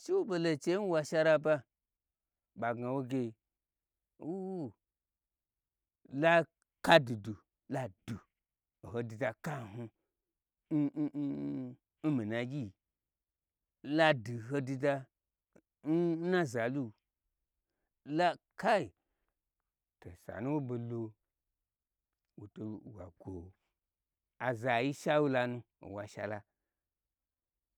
she wu ɓei lo n chei nwo'a shara ba ɓa gna woge wu-u-u la kadudu ldu oho duda ka hni hni mina gyi ladu ho duda nna zalu la kai to sanu wo ɓei lo woto ɓolo wa gwo azayi shauram owo ashalam,